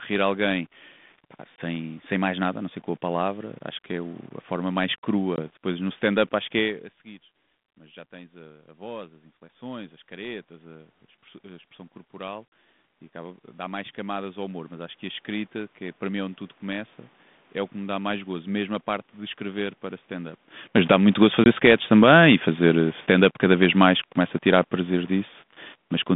rir alguém pá, sem, sem mais nada, não sei com a palavra, acho que é o, a forma mais crua. Depois no stand-up acho que é a seguir, mas já tens a, a voz, as inflexões, as caretas, a, a expressão corporal e acaba, dá mais camadas ao humor, mas acho que a escrita, que é para mim é onde tudo começa, é o que me dá mais gozo, mesmo a parte de escrever para stand-up. Mas dá muito gozo fazer sketches também e fazer eh, stand-up cada vez mais, que começa a tirar prazer disso, mas